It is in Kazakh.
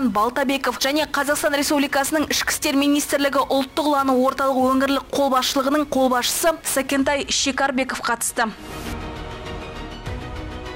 Балтабеков және Қазақстан Республикасының ішкі істер министрлігі ұлттық ұланы орталық өңірлік қолбасшылығының қолбасшысы Сәкентай Шекарбеков қатысты